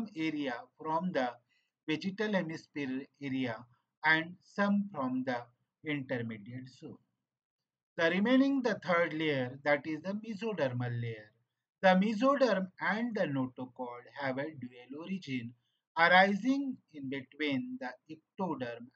area from the vegetal hemisphere area and some from the intermediate zone. The remaining the third layer that is the mesodermal layer. The mesoderm and the notochord have a dual origin arising in between the ectoderm